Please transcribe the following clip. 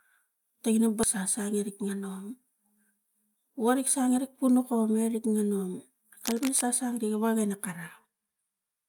tare va sasang erik ngan nu worik sang worik ponu kame nik ngan num kalapang sasang da wa gi karau.